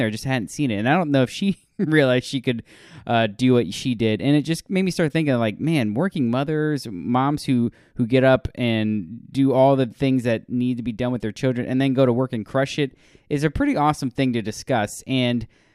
there, just hadn't seen it. And I don't know if she realized she could uh, do what she did. And it just made me start thinking, like, man, working mothers, moms who who get up and do all the things that need to be done with their children, and then go to work and crush it, is a pretty awesome thing to discuss. And